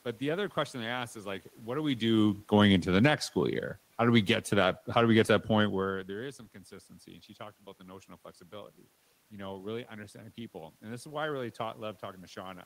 but the other question they asked is like what do we do going into the next school year how do we get to that how do we get to that point where there is some consistency and she talked about the notion of flexibility you know really understanding people and this is why i really taught love talking to shawna